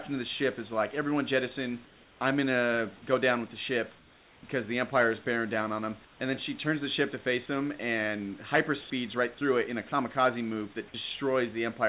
of the ship is like, "Everyone jettison! I'm gonna go down with the ship." Because the Empire is bearing down on them, and then she turns the ship to face him and hyperspeeds right through it in a kamikaze move that destroys the Empire's